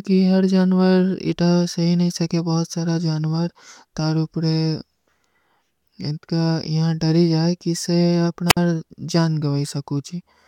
କି ହର ଜାନଵର ଇତା ସହୀ ନହୀଂ ସକେ, ବହୁତ ସାରା ଜାନଵର ତାର ଉପରେ ହୈଂତା କର ଯହାଂ ଢରୀ ଜାଏ କିସେ ଅପନା ଜାନ ଗଵଈ ସକୂଝୀ।